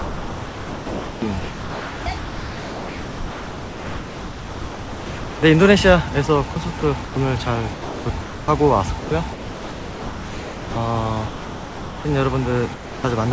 삐끗 삐끗 삐끗 네 인도네시아에서 콘서트 오늘 잘 하고 왔었고요 어, 팬 여러분들 자주 만나서